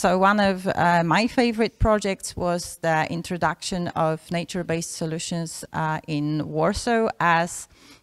so one of uh, my favorite projects was the introduction of nature-based solutions uh, in Warsaw as